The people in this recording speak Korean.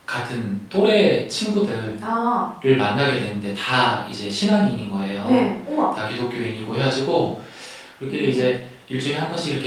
같은 또래 친구들을 아. 만나게 되는데 다 이제 신앙인인 거예요. 네. 다 기독교인이고 해가지고 우리끼리 음. 이제 일주일에 한 번씩 이렇게